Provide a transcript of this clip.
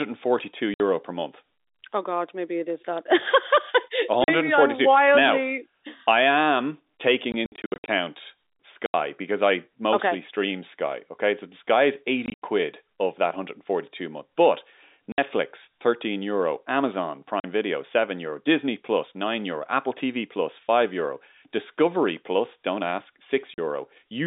142 euro per month. Oh God, maybe it is that. 142. Wildly... Now, I am taking into account Sky because I mostly okay. stream Sky. Okay, so Sky is 80 quid of that 142 month, but Netflix 13 euro, Amazon Prime Video 7 euro, Disney Plus 9 euro, Apple TV Plus 5 euro, Discovery Plus, don't ask, 6 euro,